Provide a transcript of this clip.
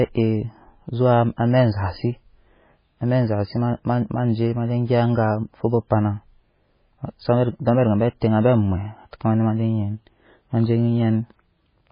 e zuwa amɛk ezasi amɛk ezazi je aguɛp anga ma fuba opanai saba regeya bɛɛ teŋa bɛɛ mwe maje yen